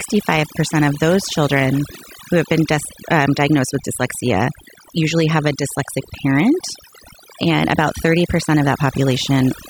65% of those children who have been dis- um, diagnosed with dyslexia usually have a dyslexic parent. And about 30% of that population